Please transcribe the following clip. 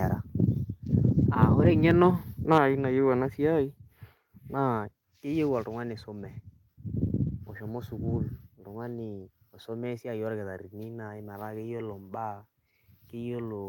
inkera. ore engeno nayieu ena siai, keyieu oltungani oisume, oshomo sukuul. oltungani oisomea esiai olkitarini metaa keyiolo mbaa, keyiolo